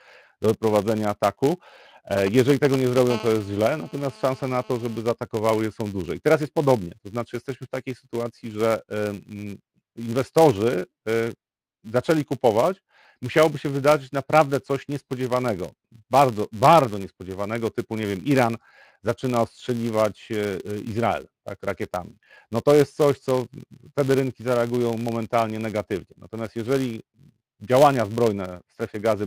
do wyprowadzenia ataku. E, jeżeli tego nie zrobią, to jest źle, natomiast szanse na to, żeby zaatakowały je są duże. I teraz jest podobnie, to znaczy jesteśmy w takiej sytuacji, że inwestorzy e, zaczęli kupować, musiałoby się wydarzyć naprawdę coś niespodziewanego, bardzo, bardzo niespodziewanego, typu, nie wiem, Iran zaczyna ostrzeliwać e, e, Izrael tak, rakietami. No to jest coś, co wtedy rynki zareagują momentalnie negatywnie. Natomiast jeżeli działania zbrojne w strefie gazy